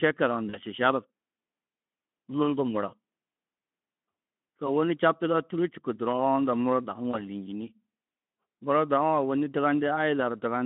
šekel hundã šiša du mundu mura. Ôwonni čabtuda tûrri čûku duruwo, unda muro dahu-ã lînjini. Muro dahu-ã ôwonni tugandi, aila du tugandĩ